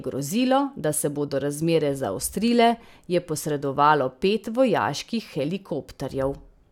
grozilo, da se bodo razmere zaostrile, je posredovalo pet vojaških helikopterjev.